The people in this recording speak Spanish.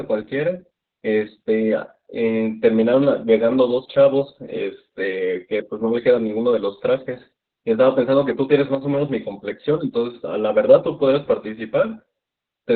a cualquiera, este, a- eh, terminaron a- llegando dos chavos, este, que pues no le quedan ninguno de los trajes. Y estaba pensando que tú tienes más o menos mi complexión, entonces a la verdad tú podrías participar. Te